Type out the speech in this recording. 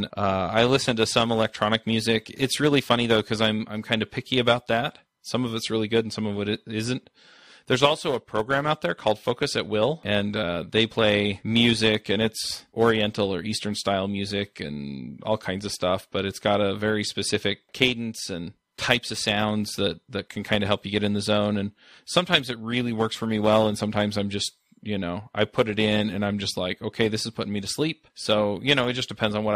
uh, I listen to some electronic music. It's really funny though because I'm I'm kind of picky about that. Some of it's really good and some of it isn't. There's also a program out there called Focus at Will, and uh, they play music, and it's Oriental or Eastern style music and all kinds of stuff, but it's got a very specific cadence and types of sounds that that can kind of help you get in the zone and sometimes it really works for me well and sometimes I'm just you know i put it in and i'm just like okay this is putting me to sleep so you know it just depends on what